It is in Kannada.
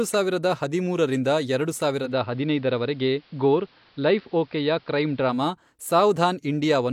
ಸಾವಿರದ ಹದಿಮೂರರಿಂದ ಎರಡು ಸಾವಿರದ ಹದಿನೈದರವರೆಗೆ, ಗೋರ್ ಲೈಫ್ ಓಕೆಯ ಕ್ರೈಂ ಡ್ರಾಮಾ ಸಾವಧಾನ್ ಇಂಡಿಯಾವನ್ನು